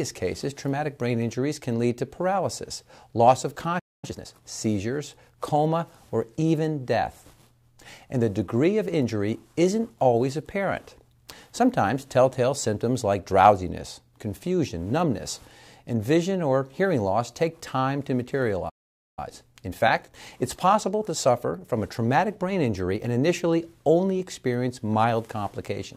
cases, traumatic brain injuries can lead to paralysis, loss of consciousness, seizures, coma, or even death. And the degree of injury isn't always apparent. Sometimes telltale symptoms like drowsiness, confusion, numbness, and vision or hearing loss take time to materialize. In fact, it's possible to suffer from a traumatic brain injury and initially only experience mild complications.